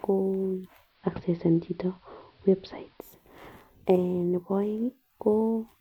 assen chito ee nebo oenge ii